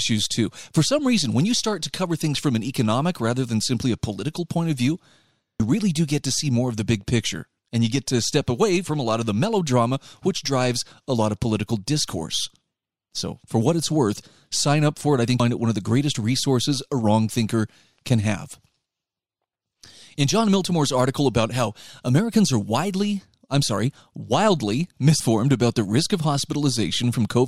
issues too. For some reason, when you start to cover things from an economic rather than simply a political point of view, you really do get to see more of the big picture and you get to step away from a lot of the melodrama which drives a lot of political discourse. So, for what it's worth, sign up for it. I think find it one of the greatest resources a wrong thinker can have. In Jon Miltimore's article about how Americans are widely I'm sorry, wildly misinformed about the risk of hospitalization from COVID